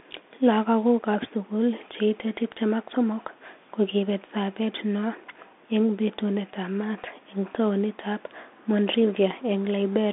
Lakakok ab sukul cheitei tip tem ak somok kokibet sabet nwa eng bitunet ab maat eng taonit ab Monrivia eng Liberia.